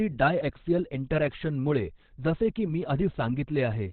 Diaxial interaction मुळे जसे की मी आधी सांगितले आहे.